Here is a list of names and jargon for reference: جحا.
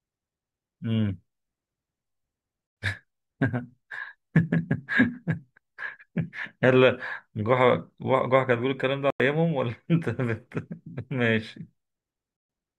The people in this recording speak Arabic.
امم هلا جحا جحا كانت بتقول الكلام ده على ايامهم ولا انت بت... ماشي